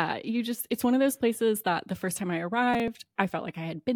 you just it's one of those places that the first time I arrived, I felt like I had been